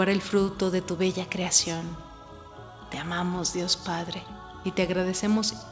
el fruto de tu bella creación te amamos Dios Padre y te agradecemos